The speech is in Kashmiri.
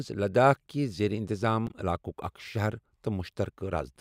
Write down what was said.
لداخ كہِ زیر انتظام علاقُك اکھ شہر تہٕ مشترکہ رازدٲنہِ